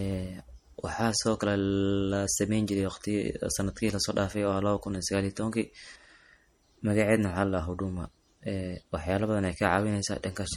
ee waxaa sidokale lasameeyni jire waqtiyihii ama sanadihii lasoo dhafee laba kun iyo sagal iyo tobanki, magaced na waxaa ladhaha huduma, ee waxyala badan ayay kaa caawineysa dhanka